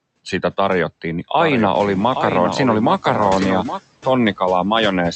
sitä tarjottiin, niin aina oli makaroni, siinä oli makaronia, tonnikalaa, majoneesia